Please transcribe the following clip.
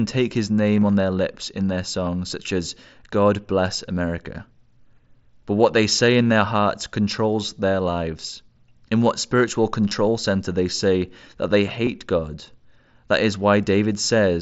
take his name on their lips in their songs, such as God Bless America but what they say in their hearts controls their lives. In what spiritual control center they say that they hate God. That is why David says